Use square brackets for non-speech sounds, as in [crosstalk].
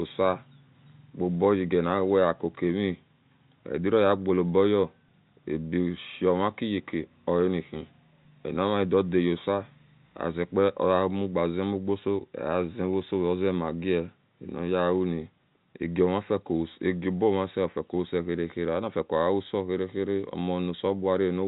uobo nihiganiwia acocohi ogagera gcalobaye aebesho maikeyeka ohinehe onara a hidodedeyose azepa oga muae ze udmudosao ehize rosozemagre [hesitation] agamanafico agaoboma se ofiacouse heria heria anafi kuase heria heria monosa obua raniwa